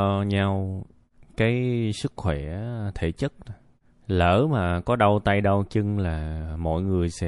nhau cái sức khỏe thể chất lỡ mà có đau tay đau chân là mọi người